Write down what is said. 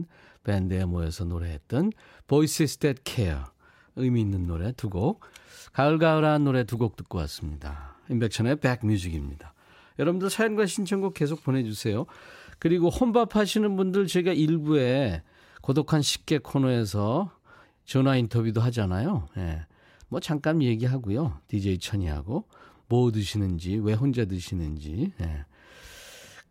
밴드에 모여서 노래했던 보이스스 탯 케어 의미 있는 노래 두곡 가을가을한 노래 두 곡 듣고 왔습니다. 임백천의 백뮤직입니다. 여러분들 사연과 신청곡 계속 보내주세요. 그리고 혼밥 하시는 분들 제가 일부에 고독한 식객 코너에서 전화 인터뷰도 하잖아요. 예. 뭐 잠깐 얘기하고요. DJ 천이하고 뭐 드시는지, 왜 혼자 드시는지. 예.